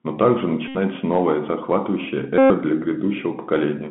но также начинается новая, захватывающая эра для грядущего поколения.